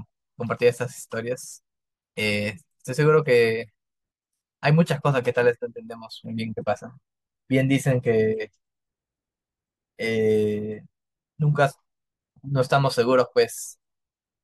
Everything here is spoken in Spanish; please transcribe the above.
compartir estas historias. Eh, estoy seguro que hay muchas cosas que tal vez no entendemos muy bien que pasan. Bien dicen que eh, nunca No estamos seguros, pues,